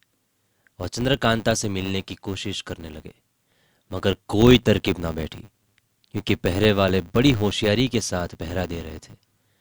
और चंद्रकांता से मिलने की कोशिश करने लगे मगर कोई तरकीब ना बैठी क्योंकि पहरे वाले बड़ी होशियारी के साथ पहरा दे रहे थे